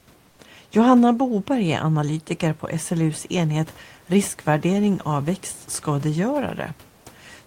Johanna Boberg är analytiker på SLUs enhet Riskvärdering av växtskadegörare